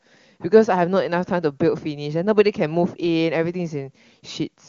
because I have not enough time to build finish then nobody can move in everything is in shits